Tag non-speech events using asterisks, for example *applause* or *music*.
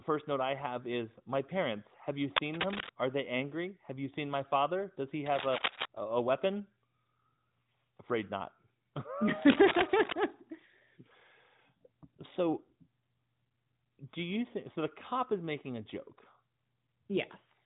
first note I have is my parents. Have you seen them? Are they angry? Have you seen my father? Does he have a a, a weapon? Afraid not. *laughs* so do you think so the cop is making a joke yes